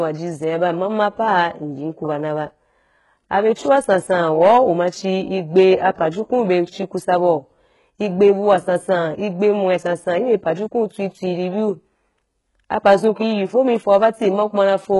wa jin ziu ba, amma ima pu’ha, nyi ku ba na ba. Abe chu wasan san wa uma chi igbe a pajukun be chi ku sa ba’u, igbe bu wasansan, igbe nmui wa sansan igbe mnui wa sansan ibe pajuku atwi twi ribiyu apazu, ku yi fon mi fora bati, amma ku naa fon